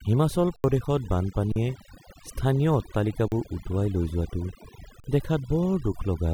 হিমাচল প্ৰদেশত বানপানীয়ে স্থানীয় অট্টালিকাবোৰ উটুৱাই লৈ যোৱাটো দেখাত বৰ দুখলগা